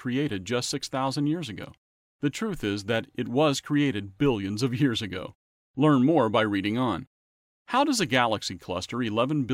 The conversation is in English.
created just 6,000 years ago, the truth is that it was created billions of years ago. Learn more by reading on. How does a galaxy cluster 11